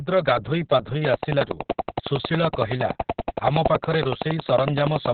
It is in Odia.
ଗାଧୋଇ ପାଧୋଇ ଆସିଲାରୁ, ସୁଶୀଳ କହିଲା, ଆମ ପାଖରେ ରୋଷେଇ ସରଞ୍ଜାମ